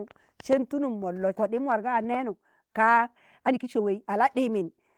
sen tulum mon losin kodin warga nenu ka anẹ ki sọwẹi ladibin